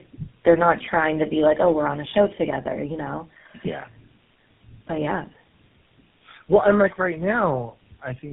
they're not trying to be like, oh, we're on a show together, you know. Yeah. But yeah. Well, and like right now, I think